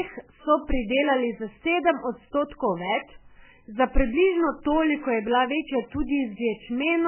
so pridelali za sedem odstotkov več, za približno toliko je bila večja tudi z ječmenom